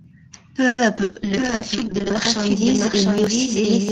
Peu à peu, le trafic de marchandise est lui aussi délaissé.